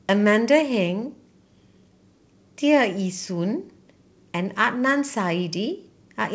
Amanda Heng Tear Ee Soon and Adnan Saidi are